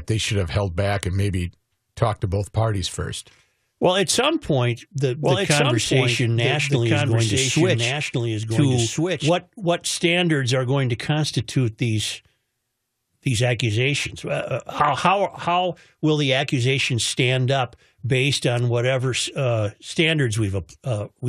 they should have held back and maybe talked to both parties first. Well, at some point, the the conversation nationally is going to switch to what what standards are going to constitute these these accusations? Uh, uh, how, how, how will the accusations stand up based on whatever uh, standards we've, uh,